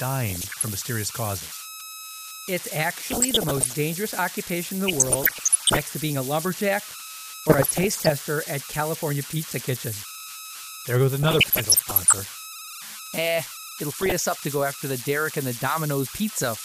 dying from mysterious causes. It's actually the most dangerous occupation in the world, next to being a lumberjack or a taste tester at California Pizza Kitchen. There goes another potential sponsor. Eh, it'll free us up to go after the Derek and the Domino's Pizza